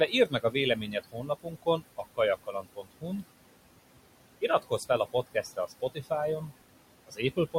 írd meg a véleményed honlapunkon a kajakkaland.hu-n, iratkozz fel a podcastre a Spotify-on, az Apple